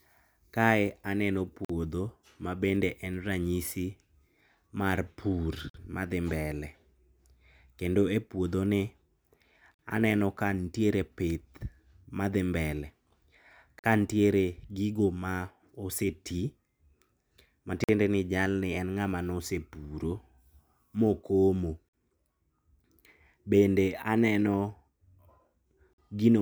Kae aneno puodho mabende en ranyisi mar pur madhi mbele. Kendo e puodho ni, aneno ka nitiere pith madhi mbele. Ka nitiere gigo ma oseti, matiende ni jalni en ng'a ma ne osepuro ma okomo. Bende aneno gino